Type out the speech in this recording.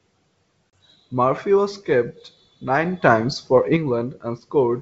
Murphy was capped nine times for England and scored